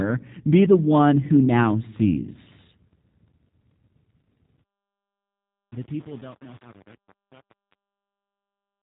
be the one who now sees? The people don't know how to recon- reconcile this. They don't